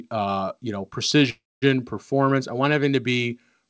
uh, you know, precision, performance. I want everything to be